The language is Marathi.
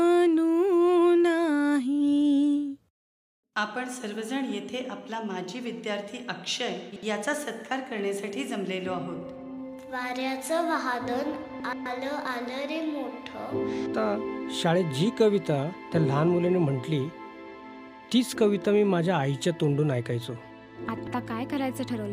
म्हणू नाही आपण सर्वजण येथे आपला माजी विद्यार्थी अक्षय याचा सत्कार करण्यासाठी जमलेलो आहोत वाऱ्याचं वाहदन आलं रे आता शाळेत जी कविता त्या लहान मुलीने म्हटली तीच कविता मी माझ्या आईच्या तोंडून ऐकायचो आता काय करायचं ठरवलंयस